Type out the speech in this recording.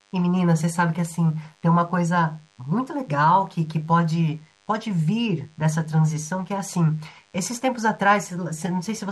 E menina, você sabe que assim, tem uma coisa muito legal que, que pode, pode vir dessa transição, que é assim, esses tempos atrás, você- você- não sei se